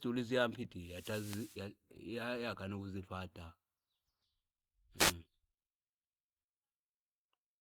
zya mpiti yakana kuzifata mmm,